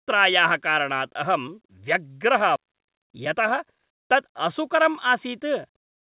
यात्रायाः कारणात् अहं व्यग्रः यतः तत् असुकरम् आसीत्,